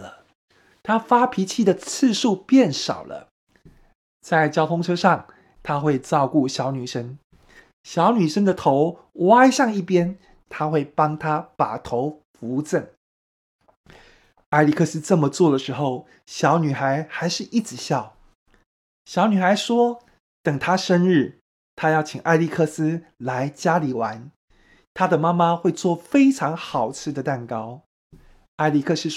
了，他发脾气的次数变少了。在交通车上，他会照顾小女生，小女生的头歪向一边，他会帮她把头扶正。艾利克斯这么做的时候，小女孩还是一直笑。小女孩说：“等她生日，她要请艾利克斯来家里玩，她的妈妈会做非常好吃的蛋糕。”艾利克斯